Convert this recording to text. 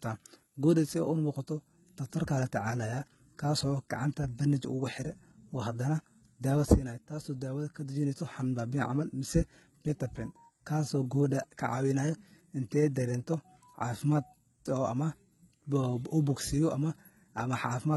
jabtan. Gabadan sidha u muqataa daktarka latacalaya kaso gacanta bandage ugu xire , hadana dawo sinayaa taso dawo kadajinesa xanun babiye camal mise bataben kaso gabada kacawinaya intey darento cafimaad ama u bogsiyo ama cafimad